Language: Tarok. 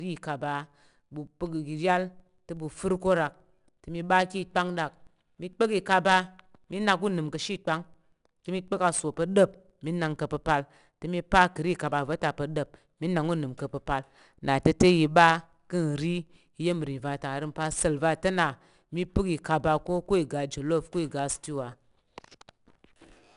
ri ìkaba ɓukbuk iga yal te ɓu fər ko rak te mi ɓa ki kpang rak mi apək ikaba mi nak u nəm ka̱ shi ikpang te mi pək a so pa̱ dop mi nak kəpəpal te mi pa̱ kəri ikaba va̱ta pa̱ dop mi nak unəm ka̱ pəpal na te te i ɓa ka̱ ri iya̱m ri vata nvəng pa̱ sa̱l va̱ te na mi pək ikaba ko iga jollof, ko ga stewa.